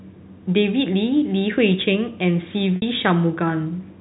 David Lim Li Hui Cheng and Se Ve Shanmugam